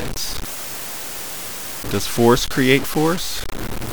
planets. Does force create force?